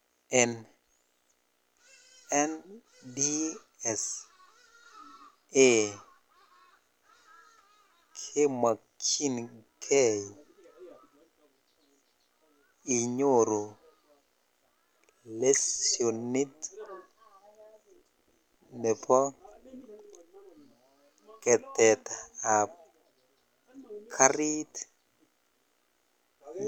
En NTSA kimokinge inyoru lesenit nebo ketet ab karit